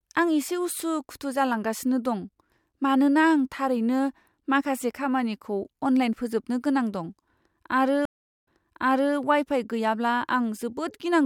"आं एसे उसु खुथु जालांगासिनो दं, मानोना आं थारैनो माखासे खामानिखौ अनलाइन फोजोबनो गोनां दं, आरो वाइ फाइ गैयाब्ला आं जोबोद गिनांगौ